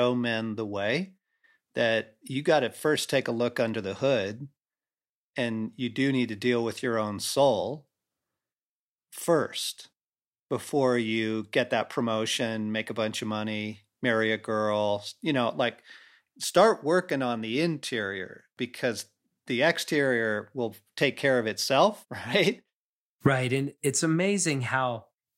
men the way that you got to first take a look under the hood and you do need to deal with your own soul first before you get that promotion, make a bunch of money, marry a girl, you know, like start working on the interior because the exterior will take care of itself, right? Right. And it's amazing how